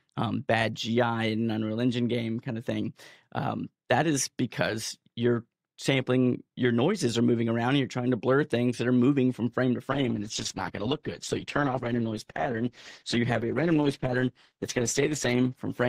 um, bad GI in an Unreal Engine game kind of thing, um, that is because you're sampling your noises are moving around and you're trying to blur things that are moving from frame to frame and it's just not going to look good. So you turn off random noise pattern. So you have a random noise pattern that's going to stay the same from